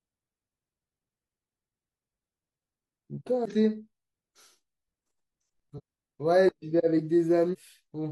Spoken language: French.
D'accord. été. Ouais, j'y vais avec des amis. on